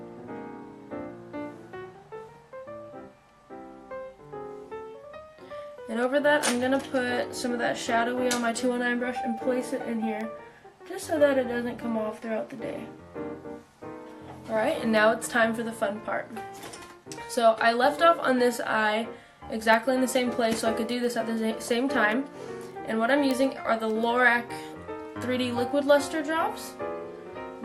And over that, I'm going to put some of that shadowy on my 209 brush and place it in here just so that it doesn't come off throughout the day. Alright, and now it's time for the fun part. So I left off on this eye exactly in the same place so I could do this at the same time. And what I'm using are the Lorac 3D Liquid Lustre Drops.